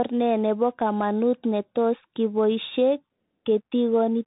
nee nepo kamanut netos kipoishe ketikoni